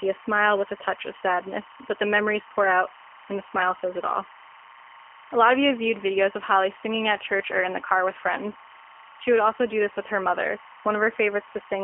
a smile with a touch of sadness, but the memories pour out and the smile says it all. A lot of you have viewed videos of Holly singing at church or in the car with friends. She would also do this with her mother. One of her favorites to sing